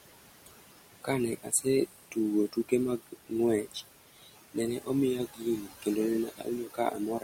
Kane asetugo tuke mag ng'wech, nene omiya gini kendo nene awinjo ka amor